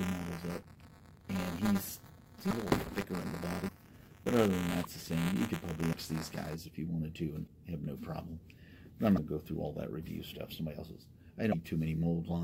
models up, and he's seems little thicker in the body. But other than that, the same. You could probably intermix these guys if you wanted to and have no problem. But I'm going to go through all that review stuff. Somebody else's. I don't too many mold